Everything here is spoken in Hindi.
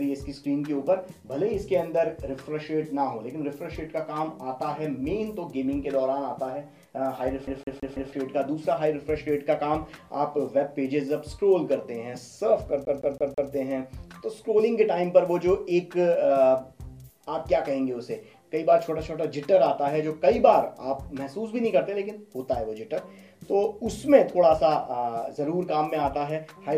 रही है इसकी स्क्रीन के ऊपर भले इसके अंदर रिफ्रेश रेट ना हो लेकिन रिफ्रेश रेट का काम आता है मेन तो गेमिंग के दौरान आता है हाई रिफ्रेश रेट का दूसरा हाई रिफ्रेश रेट का काम आप वेब पेजेस जब स्क्रोल करते हैं सर्फ करते हैं तो स्क्रोलिंग के टाइम पर वो जो एक आ, आप क्या कहेंगे उसे कई बार छोटा छोटा जिटर आता है जो कई बार आप महसूस भी नहीं करते लेकिन होता है वो जिटर तो उसमें थोड़ा सा ज़रूर काम में आता है हाई